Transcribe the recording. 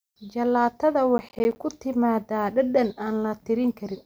Jalaatada waxay ku timaadaa dhadhan aan la tirin karin.